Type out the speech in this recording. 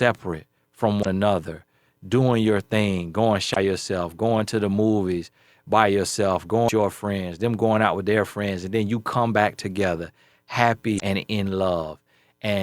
separate from another doing your thing going shopping yourself going to the movies by yourself going your friends them going out with their friends and then you come back together happy and in love